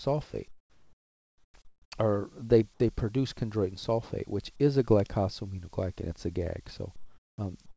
sulfate. Or they, they produce chondroitin sulfate, which is a glycosaminoglycan. It's a gag. So um,